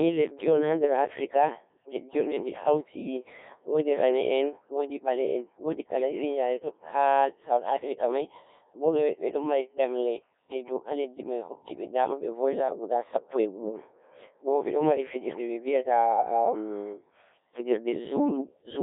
ni leddi on ha nder Africa hauti wo'di rane en wo'di ba'le en wo'di kala irin yare toi haa South Africa mai, bo ɓe ɗo mari ɗemle je doka leddi hokki be daama ɓe volda guda sappo e go-o, bo be ɗo mari fijirle be via ta am fijirde Zulu, Zulu